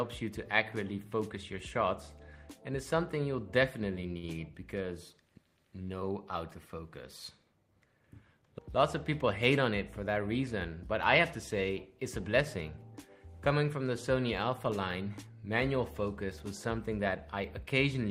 helps you to accurately focus your shots and it's something you'll definitely need because no autofocus. Lots of people hate on it for that reason, but I have to say it's a blessing. Coming from the Sony Alpha line, manual focus was something that I occasionally